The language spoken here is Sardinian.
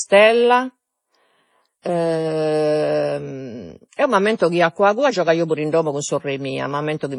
stella eo m'ammento chi a cua cua giogaio puru in domo cun sorre mia, m'ammento chi